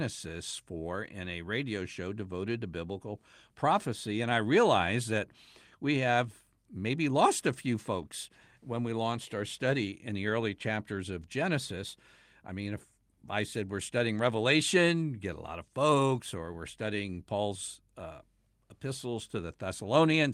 Genesis for in a radio show devoted to biblical prophecy? And I realize that we have maybe lost a few folks when we launched our study in the early chapters of Genesis. I mean, if I said we're studying Revelation, get a lot of folks, or we're studying Paul's uh, epistles to the Thessalonians.